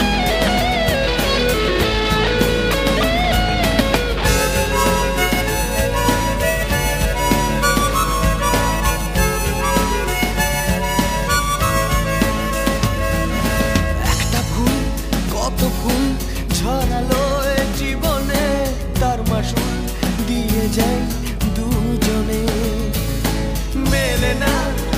যাই দুজনে মেলে না